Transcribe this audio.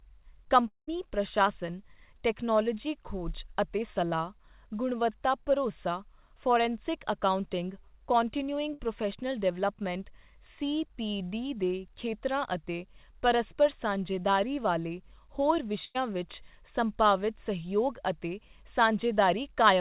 company ਪ੍ਰਸ਼ਾਸਨ, technology ਖੋਜ ਅਤੇ ਸਲਾਹ, ਗੁਣਵੱਤਾ ਭਰੋਸਾ, forensic accounting, continuing professional development CPD ਦੇ ਖੇਤਰਾਂ ਅਤੇ ਪਰਸਪਰ ਸਾਂਝੇਦਾਰੀ ਵਾਲੇ ਹੋਰ ਵਿਸ਼ਿਆਂ ਵਿੱਚ ਸੰਭਾਵਿਤ ਸਹਿਯੋਗ ਅਤੇ ਸਾਂਝੇਦਾਰੀ ਕਾਇਮ